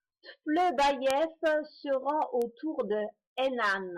Tleubayev se rend au Tour de Hainan.